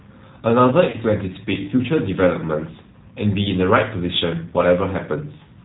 another is to anticipate future developments and be in the right position whatever happens